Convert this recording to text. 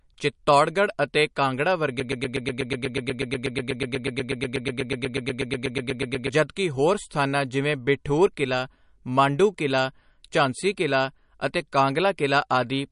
ਚਿਤੌੜਗੜ੍ਹ ਅਤੇ ਕਾਂਗੜਾ ਵਰਗੇ ਜਦਕਿ ਹੋਰ ਸਥਾਨਾਂ ਜਿਵੇਂ ਬਿਠੂਰ ਕਿਲਾ, ਮਾਂਡੂ ਕਿਲਾ, ਝਾਂਸੀ ਕਿਲਾ ਅਤੇ ਕਾਂਗਲਾ ਕਿਲਾ ਆਦਿ